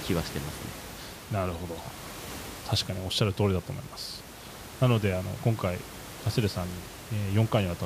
気はしてますね。なるほど。確かにおっしゃる通りだと思います。なので、あの、今回、ナセルさんに、え4回にわた